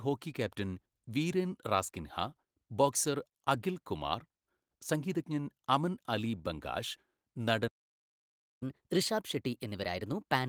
hockey captain Viren Rasquinha, boxer Akhil Kumar, സംഗീതജ്ഞൻ അമൻ അലി ബംഗാഷ്, നടൻ റിഷാബ് ഷെട്ടി എന്നിവരായിരുന്നു